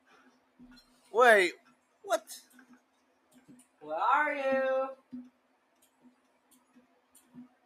Wait, what? Where are you?